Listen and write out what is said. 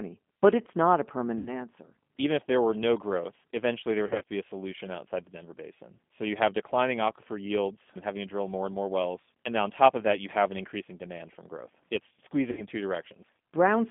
But it's not a permanent answer even if there were no growth, eventually there would have to be a solution outside the Denver basin. So you have declining aquifer yields and having to drill more and more wells. And then on top of that, you have an increasing demand from growth. It's squeezing in two directions. Brown